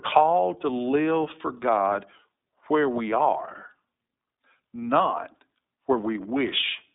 called to live for God where we are, not where we wish